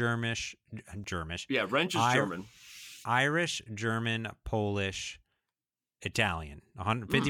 Germish, Germish. Yeah, Rensch is I, German. Irish, German, Polish, Italian. 150